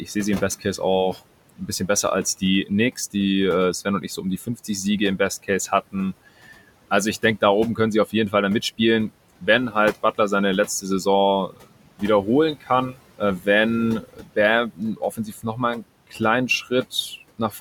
ich sehe sie im Best Case auch ein bisschen besser als die Knicks, die äh, Sven und ich so um die 50 Siege im Best Case hatten. Also ich denke, da oben können sie auf jeden Fall dann mitspielen wenn halt Butler seine letzte Saison wiederholen kann, äh, wenn Bam offensiv nochmal einen kleinen Schritt nach